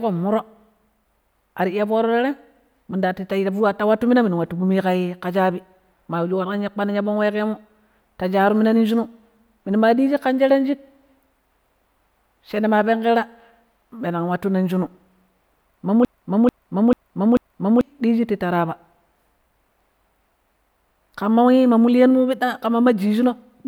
muro ar iya furo terem, mintetu teri ya fulat ta watu mina minun wattu kpumi ƙa shaabi ma poori shi ƙpanang ya ɓong weƙemun ta sharu mina nong shinu, minu ma ɗiji ƙan sheran shik shene ma penƙira nwantu nong shinu, ma mulyan ɗijii ti taraba ƙamma mulyanno pida ƙanma ma jijino